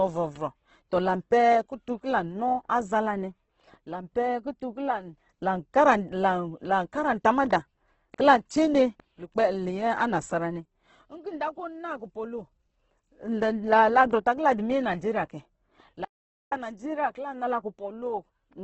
vɔvrɔ lanpɛ kutun kɔ lanɔ aza la nɛ, lanpɛ kn tun kɔ lan lan karanta mada kɔ lantsene linyɛ anasara nɛ mada kɔ lantsene linɔ yɛ anasara nɛ mkɔ idan kɔ ɔna kupɔ lo la drɔ ta kɔ la du miyɛ vajeri ya kɛ la nijeriya kɔ lanala kubɔ lo